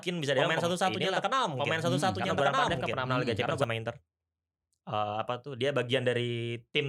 mungkin bisa dibilang pem, inilah pemain satu-satunya yang terkenal mungkin. Mm -hmm. Karena Goran Pandev kan pernah menang Liga Champions sama Inter. Uh, apa tuh dia bagian dari tim